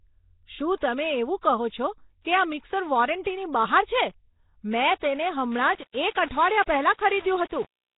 શું તમે એવું કહો છો કે આ મીક્ષર વોરંટીની બહાર છે? મેં તેને હમણાં જ એક અઠવાડિયા પહેલા ખરીદ્યુ હતું!